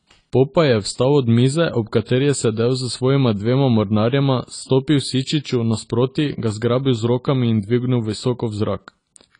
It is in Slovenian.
Popaj je vstal od mize, ob kateri je sedel s svojima dvema mornarjema, stopil Sičiču nasproti, ga zgrabil z rokami in dvignil visoko v zrak.